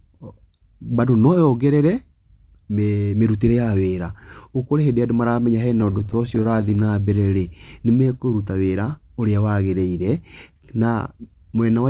bando no yongerere mĩrutĩre ya wĩra. Ũkore akorwo andũ ni maramenya hena ũndũ ta ũcio ũrathiĩ na mbere rĩ, nĩ mekũruta wĩra ũrĩa wagĩrĩire, na mwena wa